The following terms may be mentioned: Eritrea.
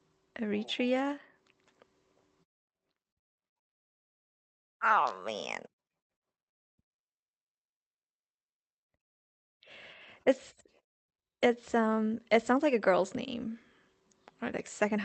Eritrea. Oh man. It's it's um it sounds like a girl's name. Or like second